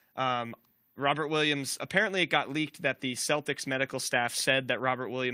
Um, Robert Williams, apparently, it got leaked that the Celtics medical staff said that Robert Williams